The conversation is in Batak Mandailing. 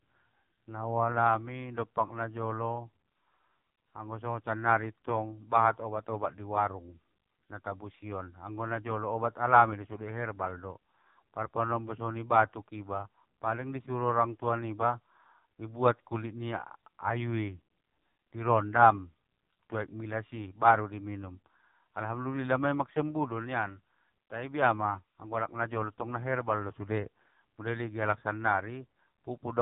Naualami dompak najolo, anggo songon sannari tong, bahat obat obat di warung tabusion, anggo najolo obat alami do sude herbal do, parpanombo songoni batuk iba, paling isuru orangtua niba, ibuat kulit ni ayui i, rondam tu aek milas i, baru i minum, alhamdulillah memang sembuh do nian, tai bia ma anggo alak najolo tong na herbal do sude, pula iligi alak sannari pupu